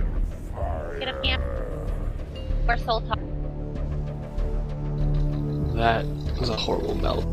Get up here. Or soul talk. That was a horrible melt.